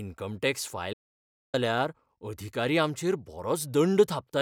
Income tax file जाल्यार, अधिकारी आमचेर बरोच दंड थापतलें.